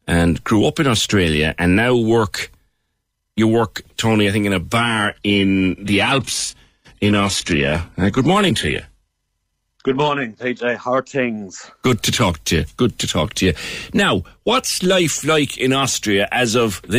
and grew up in Australia and now work you work Tony I think in a bar in the Alps in Austria. Uh, good morning to you. Good morning, PJ. How things? Good to talk to you. Good to talk to you. Now, what's life like in Austria as of